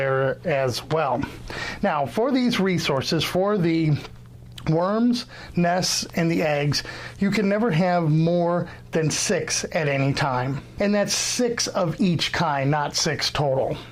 player as well. Now, for these resources, for the worms, nests, and the eggs, you can never have more than six at any time. And that's six of each kind, not six total.